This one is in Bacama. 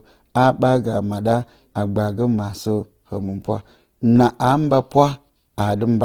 a ɓa ga maɗa a ɓa gbaagǝ maasǝ hǝmɨnpwa. Na aa mba pwa, aa dɨ mba